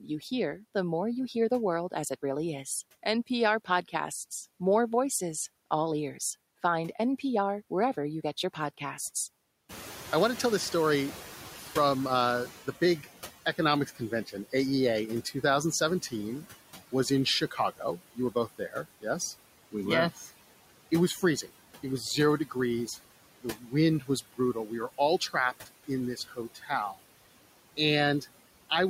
you hear, the more you hear the world as it really is. NPR podcasts, more voices, all ears. Find NPR wherever you get your podcasts. I want to tell this story from uh, the big economics convention, AEA, in 2017, was in Chicago. You were both there, yes? We were. Yes. It was freezing. It was zero degrees. The wind was brutal. We were all trapped in this hotel. And I